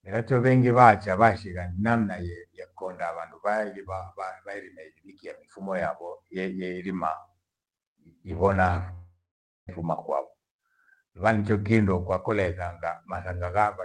Miracho vengi vaacha vashigha namna iye yekonda vandu vailiva vairime ijuwikia mifumo yavo yei- yeirima, ivona ifuma kwao. Vancho kindo kwa kwa kole ghanga mathanga gha vandu